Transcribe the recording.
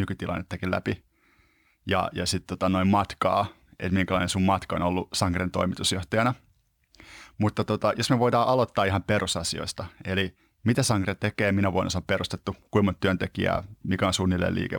nykytilannettakin läpi. Ja, ja sitten tota noin matkaa, että minkälainen sun matka on ollut Sangren toimitusjohtajana. Mutta tota, jos me voidaan aloittaa ihan perusasioista, eli mitä Sangre tekee, minä vuonna se on perustettu, kuinka monta työntekijää, mikä on suunnilleen